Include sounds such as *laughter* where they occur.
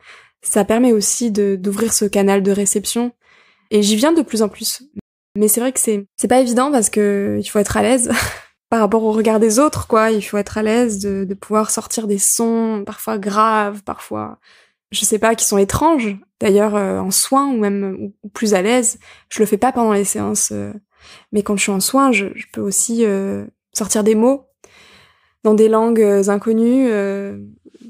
ça permet aussi d'ouvrir ce canal de réception et j'y viens de plus en plus. Mais c'est vrai que c'est, c'est pas évident parce que il faut être à l'aise. *laughs* par rapport au regard des autres, quoi. Il faut être à l'aise de, de, pouvoir sortir des sons, parfois graves, parfois, je sais pas, qui sont étranges. D'ailleurs, euh, en soins ou même ou plus à l'aise, je le fais pas pendant les séances. Euh. mais quand je suis en soins, je, je peux aussi euh, sortir des mots dans des langues inconnues,